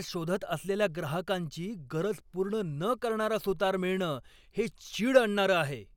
शोधत असलेल्या ग्राहकांची गरज पूर्ण न करणारा सुतार मिळणं हे चीड आणणारं आहे.